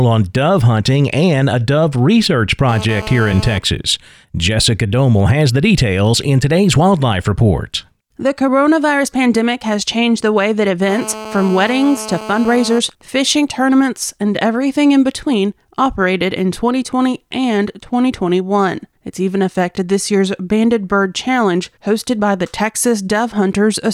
on dove hunting and a dove research project here in Texas. Jessica Domel has the details in today's Wildlife Report. The coronavirus pandemic has changed the way that events, from weddings to fundraisers, fishing tournaments, and everything in between, operated in 2020 and 2021. It's even affected this year's Banded Bird Challenge, hosted by the Texas Dove Hunters